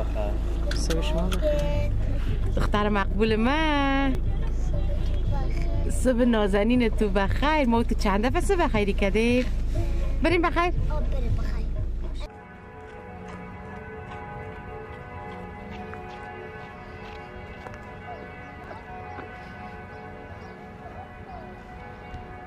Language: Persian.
بخیر. صبح شما بخیر. دختر مقبول من. صبح نازنین تو بخیر ما تو چند دفعه صبح بخیری کردی؟ بریم بخیر آب بریم بخیر